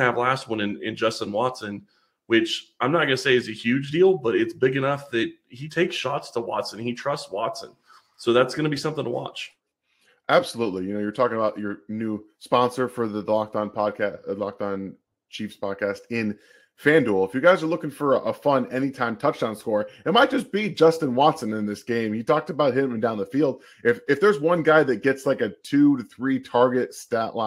have last one in, in Justin Watson, which I'm not going to say is a huge deal, but it's big enough that he takes shots to Watson. He trusts Watson. So that's going to be something to watch. Absolutely. You know, you're talking about your new sponsor for the Locked On podcast, Locked On Chiefs podcast in FanDuel. If you guys are looking for a, a, fun anytime touchdown score, it might just be Justin Watson in this game. You talked about him down the field. If if there's one guy that gets like a two to three target stat